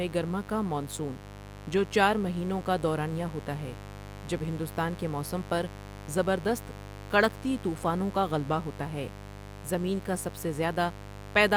گرما کا مانسون، جو چار مہینوں کا دورانیہ ہوتا ہے جب ہندوستان کے موسم پر زبردست کڑکتی طوفانوں کا غلبہ ہوتا ہے، زمین کا سب سے زیادہ